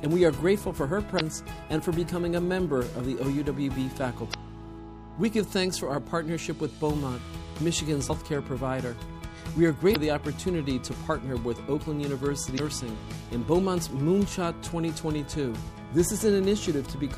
and we are grateful for her presence and for becoming a member of the OUWB faculty. We give thanks for our partnership with Beaumont, Michigan's healthcare provider. We are grateful the opportunity to partner with Oakland University's Nursing in Beaumont's Moonshot 2022. This is an initiative to become